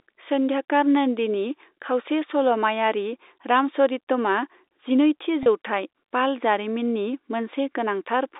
सन्ध्याकार नन्दीनि खावसे सल'मायारि रामचरितमा जिनैथि जौथाइ पाल जारिमिननि मोनसे गोनांथार